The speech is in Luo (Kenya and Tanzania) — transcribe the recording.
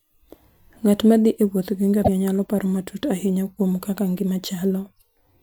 Ng'at ma thi e wuoth gi ngamia nyalo paro matut ahinya kuom kaka ngima chalo.